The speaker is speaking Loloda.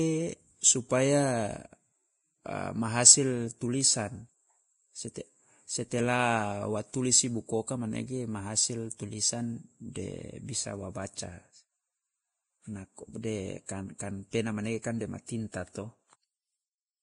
supaya ma hasil tulisan, sete setelah wa tulisi buku oka manege ma hasil tulisan de bisa wa baca. De kan- kan- pena mane kan dema tinta to.